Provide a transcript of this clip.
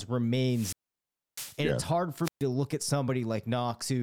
remains And yeah. it's hard for to look at somebody like Knox, who